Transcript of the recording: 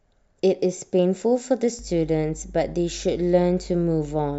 IT is painful for the students but they should learn to move on